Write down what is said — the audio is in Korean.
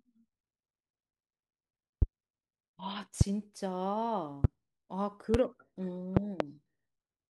아, 진짜. 아, 그럼, 음.